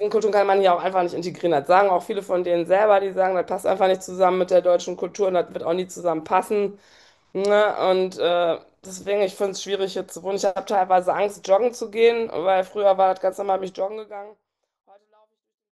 Kulturen kann man hier auch einfach nicht integrieren. Das sagen auch viele von denen selber, die sagen, das passt einfach nicht zusammen mit der deutschen Kultur und das wird auch nie zusammenpassen. Ne? Und äh, deswegen, ich finde es schwierig hier zu wohnen. Ich habe teilweise Angst, joggen zu gehen, weil früher war das ganz normal, bin ich joggen gegangen. Heute laufe ich durch den